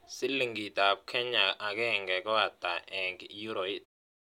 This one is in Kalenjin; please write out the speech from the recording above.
Silingitap kenya agenge ko ata eng' euroit